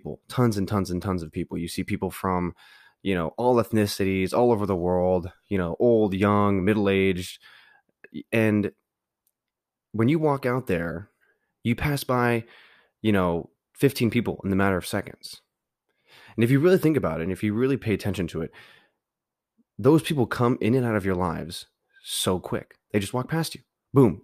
people, tons and tons and tons of people. You see people from, you know, all ethnicities, all over the world, you know, old, young, middle aged. And when you walk out there, you pass by, you know, 15 people in the matter of seconds. And if you really think about it, and if you really pay attention to it, those people come in and out of your lives so quick. They just walk past you. Boom,